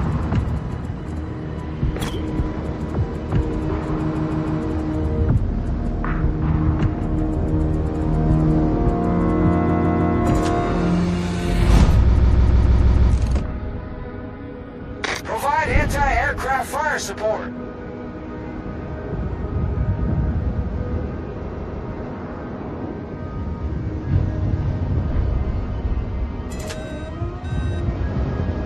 support.